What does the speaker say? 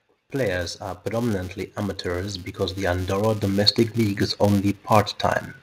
Players are predominantly amateurs because the Andorra domestic league is only part-time.